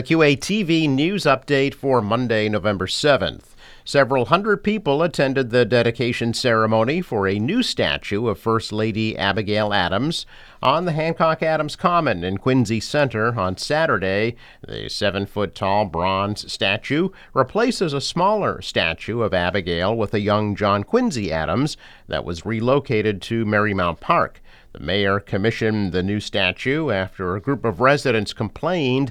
a QATV news update for Monday, November 7th. Several hundred people attended the dedication ceremony for a new statue of First Lady Abigail Adams on the Hancock Adams Common in Quincy Center on Saturday. The seven foot tall bronze statue replaces a smaller statue of Abigail with a young John Quincy Adams that was relocated to Merrymount Park. The mayor commissioned the new statue after a group of residents complained